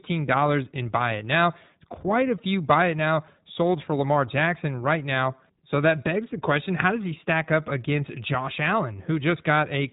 in buy it now. Quite a few buy it now sold for Lamar Jackson right now. So that begs the question how does he stack up against Josh Allen, who just got a